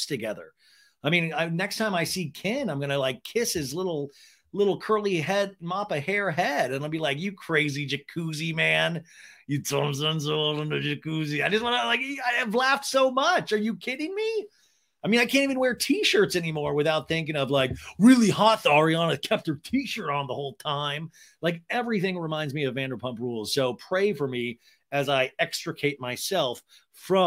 together. I mean, I, next time I see Ken, I'm going to like kiss his little, little curly head, mop of hair head. And I'll be like, you crazy jacuzzi man. You Thompson's all in the jacuzzi. I just want to like, I have laughed so much. Are you kidding me? I mean, I can't even wear t-shirts anymore without thinking of like really hot Ariana kept her t-shirt on the whole time. Like everything reminds me of Vanderpump Rules. So pray for me as I extricate myself from